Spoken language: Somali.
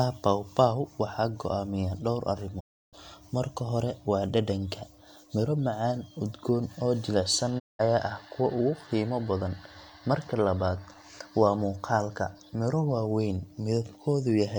pawpaw waxaa go’aamiya dhowr arrimood. Marka hore waa dhadhanka – miro macaan, udgoon, oo jilicsan ayaa ah kuwa ugu qiimo badan. Marka labaad waa muuqaalka – miro waaweyn, midabkoodu yahay